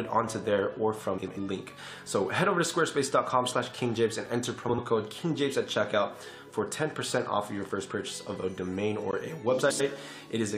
onto there or from a link. So head over to squarespace.com slash kingjvpes and enter promo code kingjvpes at checkout for 10% off of your first purchase of a domain or a website. It is